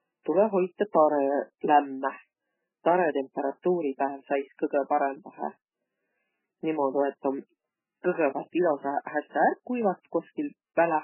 tulõ hoitaq tarõ lämmäh. Tarõtemperatuuri pääl sais kõgõ parõmbahe. Niimuudu, et om kõgõpäält ilosahe häste ärq kuivat koskil väläh